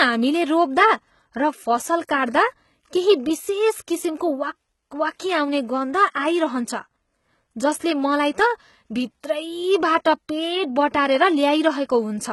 हामीले रोप्दा र फसल काट्दा केही विशेष किसिमको वाकवाकी आउने गन्ध आइरहन्छ, जसले मलाई त भित्रैबाट पेट बटारेर ल्याइरहेको हुन्छ।